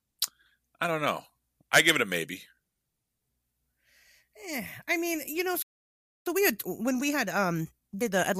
I don't know. I give it a maybe. Eh, I mean, you know, so we had when we had um did the